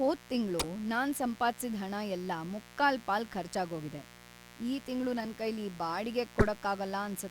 ಹೋದ್ ತಿಂಗ್ಳು ನಾನ್‌ ಸಂಪಾದ್ಸಿದ್‌ ಹಣ ಎಲ್ಲ ಮುಕ್ಕಾಲ್ಪಾಲ್ ಖರ್ಚಾಗೋಗಿದೆ, ಈ ತಿಂಗ್ಳು ನನ್ಕೈಲಿ ಬಾಡಿಗೆ ಕೊಡಕ್ಕಾಗಲ್ಲ ಅನ್ಸತ್ತೆ.